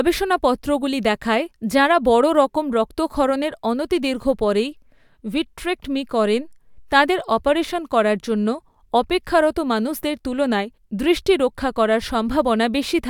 গবেষনাপত্রগুলি দেখায়, যাঁরা বড় রকম রক্তক্ষরণের অনতিদীর্ঘ পরেই ভিট্রেক্টমি করেন, তাঁদের অপারেশন করার জন্য অপেক্ষারত মানুষদের তুলনায় দৃষ্টি রক্ষা করার সম্ভাবনা বেশি